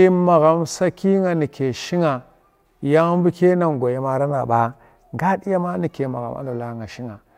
magham saki nga nuke shiga yang buke nang gwa ye maranang nga du yema nuke magham a ndola si